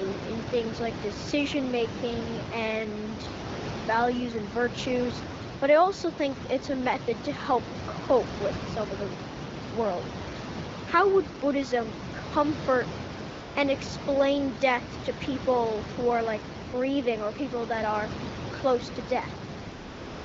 in things like decision making and values and virtues, but I also think it's a method to help cope with some of the world. How would Buddhism comfort and explain death to people who are like grieving or people that are close to death?